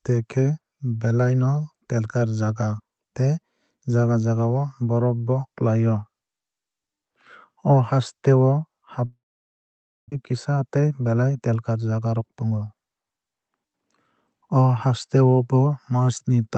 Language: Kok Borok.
khe belai no telkar jaga tei jaga jagao borof bo klai o. O hasteo hatai kisa tei belai telkar jaga rok tongo. O haste o bo march ni